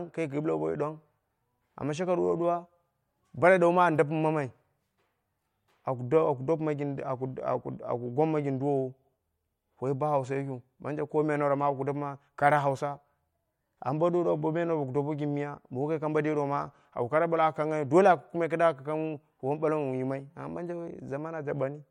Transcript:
kai gilwa boi ɗang. Amma shaka ɗuwa ɗuwa, bo ɗaɗau ma an dapimamai aku dapima aku aku gomma gin duwowo woi bo hausa yikiu, banje ko menwara ma aku dapima kara hausa. Ambo douru au dapima gin miya bo kai kang bo derau ma au koro ɓala wako kanghaiwu, dolee aka kaku mai kida aka kang bala wun yimai. Amma ɓanje zaman a jabe ni.